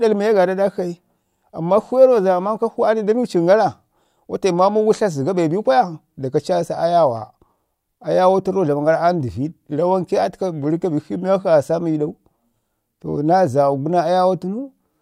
ɗalmi gaaɗa gaɗakshi ai, amman akshi ye rro zaaman kalshu aa ni da nuucin gara. Wate maamu tla zəga be bi kwaya, da kaci aa sa ayawa. Ayaawo tən rro dlamən gara ka am dəviɗi rawam ke aa təka vərka bikshi i mirak aa təka sa am ii ɗau, to naa zaawak gu naa ayaawo tənu